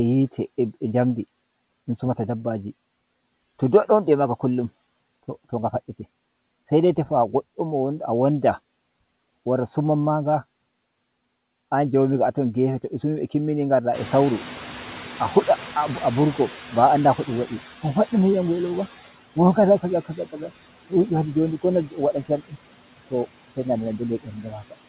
yite a jamdi dun sumata dabbaji to dai don wondi a maga kullum to to nga faddete sedai tefowa goddo mo a wonda wara sumamma nga an jomiga aton gefe t be sumi be kimmini ngarda a sauru a huda a burgo ba’a anda ko dun wadi dun fadda nauyam ngeloba wo kaza kaza kaza kaza kadi jni ko nazzi on wadanki yam dum to se nga nana mbeli a berde maga